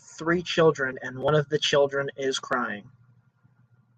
three children and one of the children is crying.